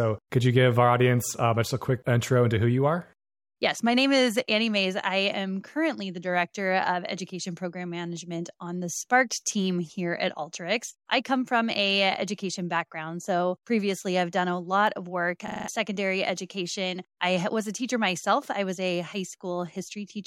So, could you give our audience uh, just a quick intro into who you are? Yes, my name is Annie Mays. I am currently the Director of Education Program Management on the SparkED team here at Alteryx. I come from a education background, so previously I've done a lot of work secondary education. I was a teacher myself. I was a high school history teacher